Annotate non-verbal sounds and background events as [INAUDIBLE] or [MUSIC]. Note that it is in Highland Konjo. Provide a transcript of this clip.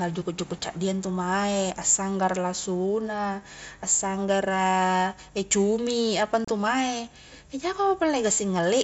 juku'-juku caddia intu mae, a sanggara lasuna, a sanggara [HESITATION] cumi, apantu mae, [HESITATION] jako mo pole gassing a ngallei